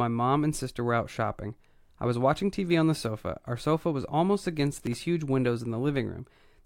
my mom and sister were out shopping. I was watching TV on the sofa. Our sofa was almost against these huge windows in the living room.